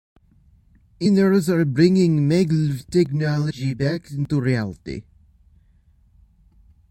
Engineers are bringing maglev technology into reality.